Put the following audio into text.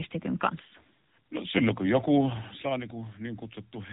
kristityn kanssa? No silloin kun joku saa niin, kuin, niin kutsuttu